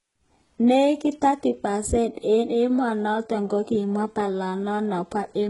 Nekit 30% eng emonotok kokitwaa palananok po